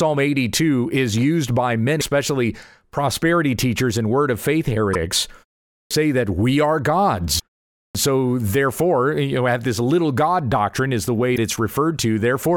Psalm 82, is used by many, especially prosperity teachers and word of faith heretics, say that we are gods. so, therefore, you know, have this little God doctrine is the way it's referred to. Therefore,